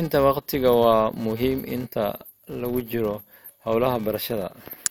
waqtigu waa muhiim inta lagu jiro hawlaha beerashada.